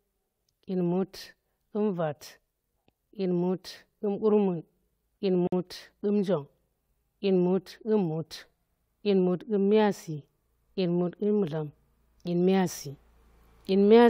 dyin mut qum njong,, dyin mut qum,. mut qam myazi, dyin muj qum mudlam, dyun nyazi dyin